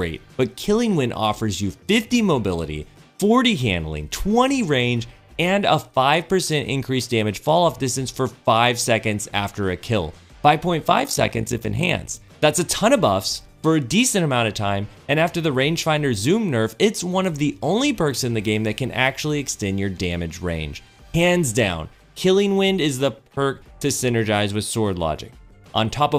great, but Killing Wind offers you 50 mobility, 40 handling, 20 range, and a 5% increased damage falloff distance for 5 seconds after a kill, 5.5 seconds if enhanced. That's a ton of buffs for a decent amount of time, and after the rangefinder zoom nerf, it's one of the only perks in the game that can actually extend your damage range. Hands down, Killing Wind is the perk to synergize with Sword Logic. On top